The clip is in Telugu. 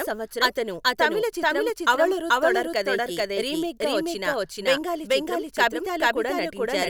సంవత్సరం, అతను తమిళ చిత్రం అవల్ ఒరు తోదర్ కథై కి రీమేక్గా వచ్చిన బెంగాలీ చిత్రం కబితాలో కూడా